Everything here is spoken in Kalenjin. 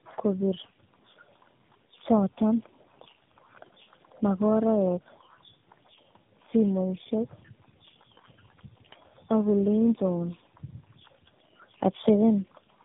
kobit choton makoraek simoisyek ak kolenjon acheken